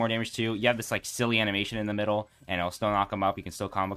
more damage too. You have this like silly animation in the middle, and it'll still knock them up. You can still combo